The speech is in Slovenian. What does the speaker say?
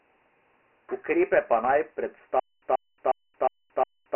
Ukrepe pa naj predstavi